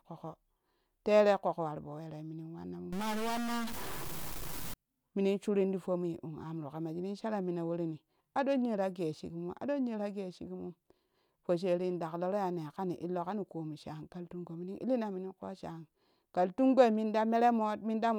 ƙoƙo terei koko war poweroi minu wanna min mari wanna minin shurin ti fomui in amru kama shuni sha ra mina worinni aɗo rage shiganu aɗo rage shiganu aɗo niyo tage sheg mu posherin ɗaklogo yaneya kani itlo kani kimu shan kaltungo munin illina munin ko shan kaltungoi munda merimo munda